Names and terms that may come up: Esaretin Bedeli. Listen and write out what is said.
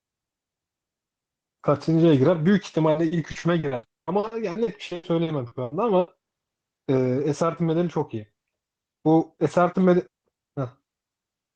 kaçıncıya girer? Büyük ihtimalle ilk üçüme girer. Ama yani net bir şey söyleyemem şu anda ama e, Esaretin Bedeli çok iyi. Bu Esaretin Bedeli... Heh.